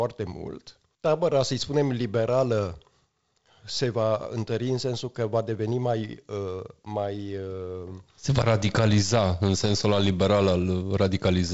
foarte mult. Tabăra, să-i spunem, liberală se va întări în sensul că va deveni mai... Uh, mai uh... Se va radicaliza în sensul la liberal al radicalizării,